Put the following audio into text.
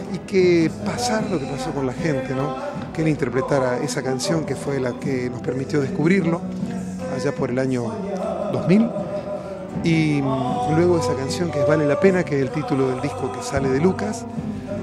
y que pasar lo que pasó con la gente, ¿no? que él interpretara esa canción que fue la que nos permitió descubrirlo allá por el año 2000 y mm, luego esa canción que Vale la Pena, que es el título del disco que sale de Lucas,